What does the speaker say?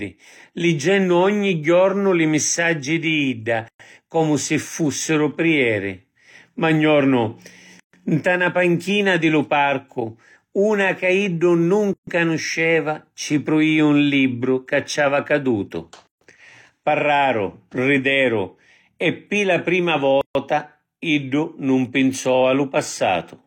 liggennu ogni jornu li missaggi di idda comu si fussiru prijeri. Ma ‘n jornu, nta na panchina di lu parcu, una ca iddu nun canusceva ci prujiu ‘n libru ca ci ava cadutu. Parraru, rideru, e pi la prima vota iddu nun pinsò a lu passatu.